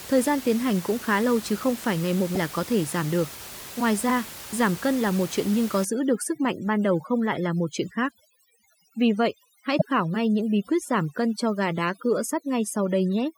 Thời gian tiến hành cũng khá lâu chứ không phải ngày một là có thể giảm được. Ngoài ra, giảm cân là một chuyện nhưng có giữ được sức mạnh ban đầu không lại là một chuyện khác. Vì vậy, hãy khảo ngay những bí quyết giảm cân cho gà đá cựa sắt ngay sau đây nhé.